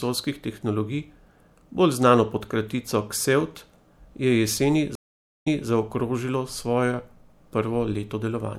vesoljskih tehnologij, bolj znano pod kratico Ksevt, je jeseni zaokrožilo svoje prvo leto delovanja.